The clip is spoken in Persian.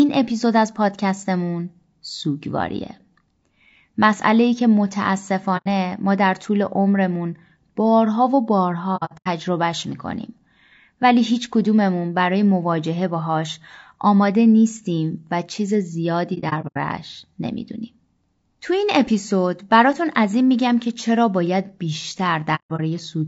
این اپیزود از پادکستمون سوگواریه. مسئله ای که متاسفانه ما در طول عمرمون بارها و بارها تجربهش میکنیم ولی هیچ کدوممون برای مواجهه باهاش آماده نیستیم و چیز زیادی دربارهش نمیدونیم. تو این اپیزود براتون از این میگم که چرا باید بیشتر درباره